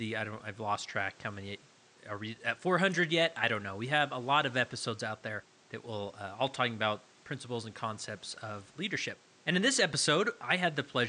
the, I don't, I've lost track how many, are we at 400 yet? I don't know. We have a lot of episodes out there that will, uh, all talking about principles and concepts of leadership. And in this episode, I had the pleasure